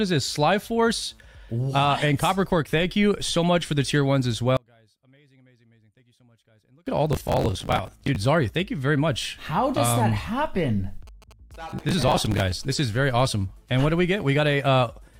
is this? Sly Force. Uh, and Copper Cork, thank you so much for the tier ones as well, guys. Amazing, amazing, amazing. Thank you so much, guys. And look at all the follows. Wow, dude, Xaryu, thank you very much. How does um, that happen? This is awesome, guys. This is very awesome. And what do we get? We got a uh,